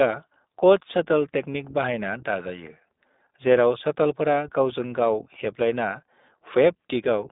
'कट shuttle तकनीक' बाहायना दाजायो, जेराव शटलफोरा गावजों गाव हेबलायना वेप्त दिगाव